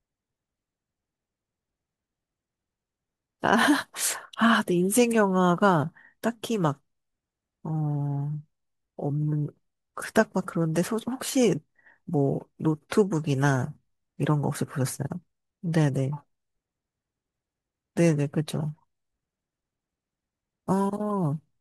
아, 아, 내 인생 영화가 딱히 막, 어, 없는, 그닥 막 그런데, 소, 혹시 뭐, 노트북이나 이런 거 혹시 보셨어요? 네네. 네네, 그죠. 어,